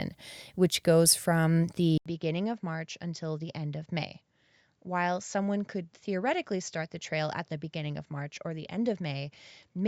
which goes from the beginning of March until the end of May. While someone could theoretically start the trail at the beginning of March or the end of May, mid